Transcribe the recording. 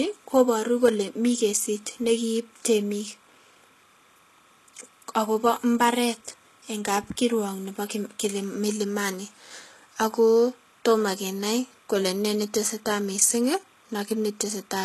koboru kole mii kesit nekiib temik akobo imbaret en kapkiruok nebo kilima milimani ako tomo kenai kole nee netesetai missing kii lakini tesetai